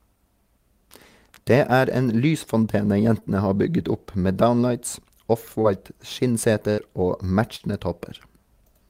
Det er en lysfontene jentene har bygget opp med downlights, offwhite skinnseter og matchende topper.